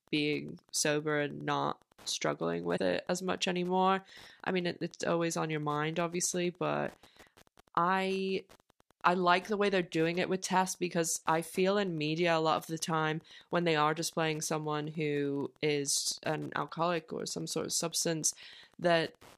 being sober and not struggling with it as much anymore. I mean, it, it's always on your mind, obviously, but I I like the way they're doing it with Tess because I feel in media a lot of the time when they are displaying someone who is an alcoholic or some sort of substance that